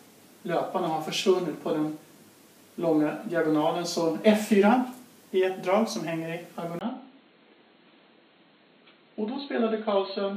löparna har försvunnit på den långa diagonalen. Så F4 i ett drag som hänger i ögonen. Och då spelade Karlsson